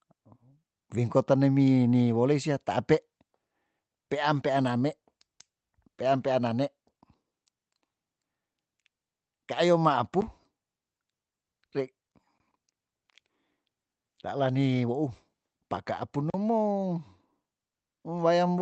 wingko te nemi ni wole sia teape peam peaname peam peanane kayo maapu rei lea lane wou paka punumo wayam